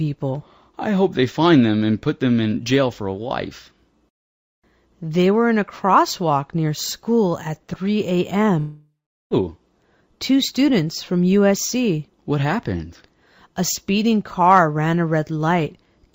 people? I hope they find them and put them in jail for life. They were in a crosswalk near school at 3 a.m. Who? Two students from USC. What happened? A speeding car ran a red light,